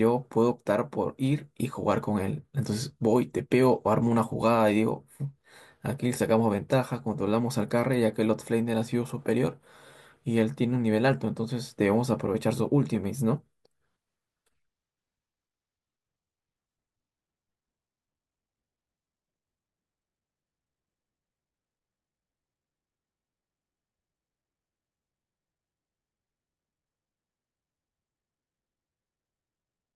yo puedo optar por ir y jugar con él. Entonces voy, tepeo o armo una jugada y digo... Aquí sacamos ventaja, controlamos al carry ya que el offlaner ha sido superior Y él tiene un nivel alto, entonces debemos aprovechar sus ultimates, ¿no?